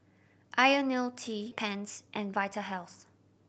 Ionil T Bedpans and Vitahealth